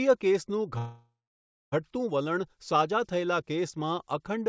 કેસનું ઘટતું વલણ સાજા થયેલા કેસમાં અખંડ